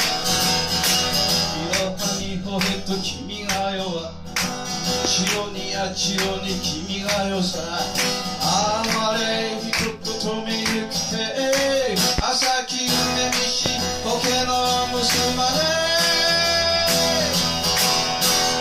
はにほへと君が弱白にや千代に君が良さ哀れ人と止めゆくて